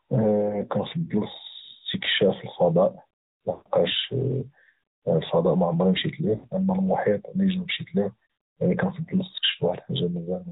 كنفضل استكشاف الفضاء لحقاش الفضاء ما عمري مشيت له اما المحيط ديجا مشيت له يعني كنفضل نستكشف في واحد الحاجه مازال ما